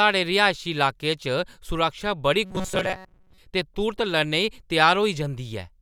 साढ़े रिहाइशी लाके च सुरक्षा बड़ी गुस्सड़ ऐ ते तुर्त लड़ने ई त्यार होई जंदी ऐ।